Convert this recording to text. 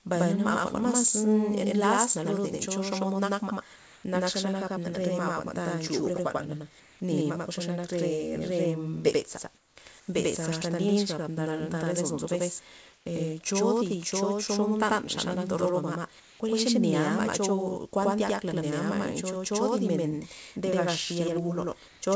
Mbay ma' jwa'n mas nlas lud len cho xomod nak xa nak ma' na gabna re ma' jwa'nta nchub re jwa'na na ny ma xenak re re mbeza, mbeza asta nlyn xab nda lazon nzo bes ee cho zi cho- choxo mod mtan xa nak yal mdo roba ma' kuan xa ny ma' nela ma' cho kuan tyakla mnea ma' le cho- cho thi men nde gax thi ya guj lon chozi